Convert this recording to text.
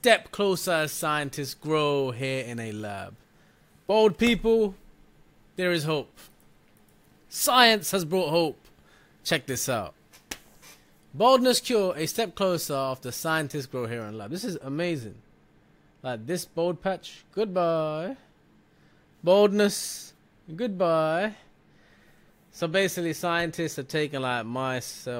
step closer as scientists grow here in a lab. Bold people, there is hope. Science has brought hope. Check this out. Boldness cure a step closer after scientists grow here in a lab. This is amazing. Like this bold patch, goodbye. Boldness, goodbye. So basically, scientists have taken like mice cells